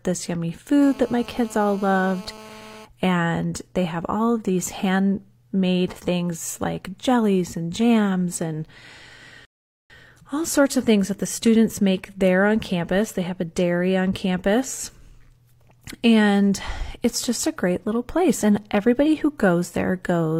this yummy food that my kids all loved. And they have all of these handmade things like jellies and jams and all sorts of things that the students make there on campus. They have a dairy on campus. And it's just a great little place. And everybody who goes there goes